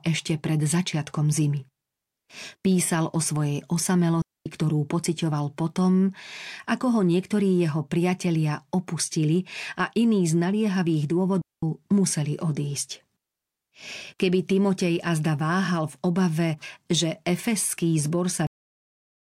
ešte pred začiatkom zimy. Písal o svojej osamelosti, ktorú pociťoval potom, ako ho niektorí jeho priatelia opustili a iní z naliehavých dôvodov museli odísť. Keby Timotej azda váhal v obave, že efeský zbor sa služieb